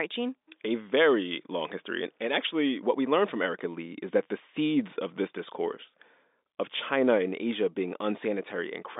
right, Gene? a very long history. And, and actually, what we learned from Erika Lee is that the seeds of this discourse of China and Asia being unsanitary and